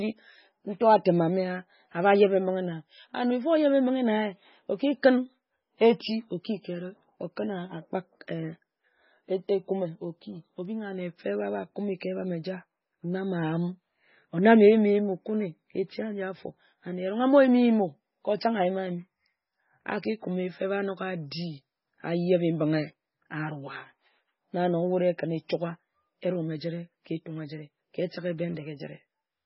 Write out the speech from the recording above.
atem ahba yebe-ming he na, before oyebe-mbinghe na yei, o ki kǝn eti oki ka ehre, okǝn a kpa ee ekume oki obing ane feb a-bha kume ka ebam eja, onam ǝam, onam eyim eyim okunne ka eti aji-afor ane erong, a mo yie-mi n-yim o, anok adi a-yebe mbinghe aruwa na nong wut ekǝn-na ekehugha eriom ejit re ka Etung ejitre ka etek ejitre, ka Bendeghe ejit re,